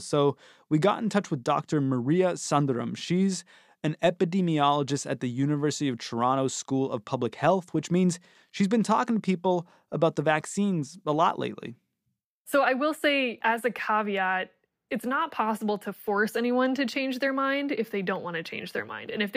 So we got in touch with Dr. Maria Sundaram. She's an epidemiologist at the University of Toronto School of Public Health, which means she's been talking to people about the vaccines a lot lately. So I will say, as a caveat, it's not possible to force anyone to change their mind if they don't want to change their mind. And if